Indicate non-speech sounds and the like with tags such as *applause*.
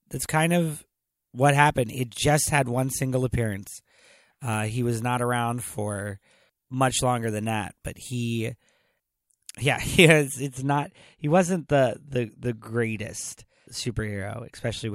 that's kind of what happened. It just had one single appearance. Uh, he was not around for much longer than that, but he, yeah, *laughs* he is. It's not. He wasn't the the the greatest superhero, especially